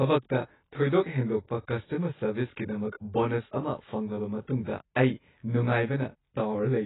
ꯊꯕꯛꯇ ꯊꯣꯏꯗꯣꯛ ꯍꯦꯟꯗꯣꯛꯄ ꯀꯁꯇꯃꯔ ꯁꯔꯚꯤꯁꯀꯤꯗꯃꯛ ꯕꯣꯅꯁ ꯑꯃ ꯐꯪꯂꯕ ꯃꯇꯨꯡꯗ ꯑꯩ ꯅꯨꯡꯉꯥꯢꯕꯅ ꯇꯥꯎꯔꯥ ꯂꯩꯔꯤ